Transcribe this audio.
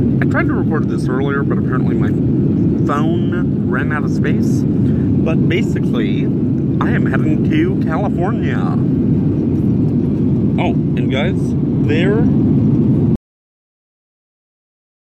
I, tried to record this earlier, but apparently my phone ran out of space. But basically, I am heading to California. Oh, and guys, there